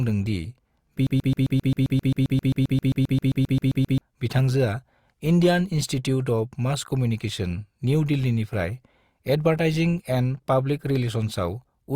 बुंदों दि बियो बिथांजोआ Indian institute of mass communication, new दिल्लीनिफ्राय एदवरथाइजिं एन्द पब्लिक रिलासन्साव